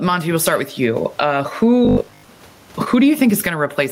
Monte, we'll start with you. Uh, who who do you think is going to replace